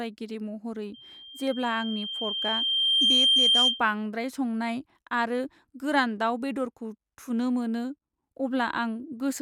सावरायगिरि महरै, जेब्ला आंनि फर्कआ बे प्लेटआव बांद्राय संनाय आरो गोरान दाउ बेदरखौ थुनो मोनो, अब्ला आं गोसो